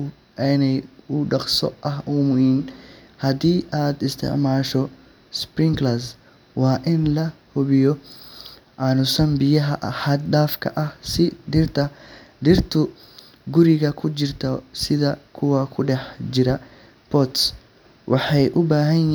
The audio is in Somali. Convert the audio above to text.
aanay si dhakhso ah u uumiyin. Haddii aad isticmaashay sprinkler, waa in la hubiyaa inuusan biyaha xad dhaaf ah siin dhirta. Dhirta guriga ku jirta, sida kuwa ku dhex jira pot, waxay u baahan